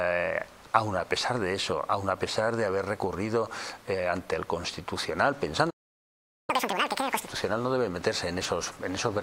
eh, Aún a pesar de eso, aún a pesar de haber recurrido eh, ante el Constitucional, pensando que es un tribunal, que, el Constitucional no debe meterse en esos, en esos